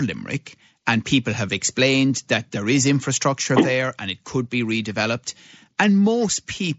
Limerick, and people have explained that there is infrastructure there and it could be redeveloped. And most people,